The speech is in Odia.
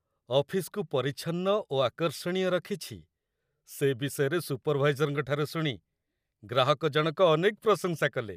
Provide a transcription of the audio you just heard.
ଅଫିସକୁ ପରିଚ୍ଛନ୍ନ ଓ ଆକର୍ଷଣୀୟ ରଖିଛି, ସେ ବିଷୟରେ ସୁପରଭାଇଜରଙ୍କଠାରୁ ଶୁଣି ଗ୍ରାହକଜଣକ ଅନେକ ପ୍ରଶଂସା କଲେ।